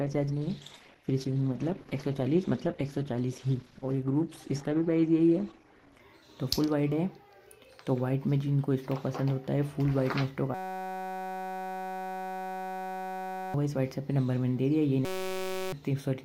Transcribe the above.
charge नहीं है free shipping मतलब एक सौ चालीस मतलब एक सौ चालीस ही और ये ग्रुप्स इसका भी प्राइस यही है तो फुल वाइड है तो वाइट में जिनको स्टॉक पसंद होता है फुल वाइट में स्टॉक आ गाइस व्हाट्सएप पे नंबर मैंने दे दिया ये एट थ्री सॉरी